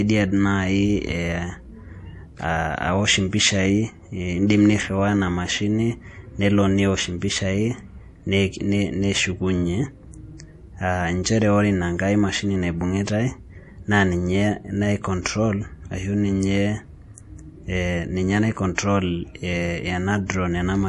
nai awosh impishai, idim nirriwaa ena mashini, nelo newosh impishai, neshukunye. Njere ore ina nkae mashini naibung'itai, na ninye nai control, ashu ninye, ninye nai control ena drawn,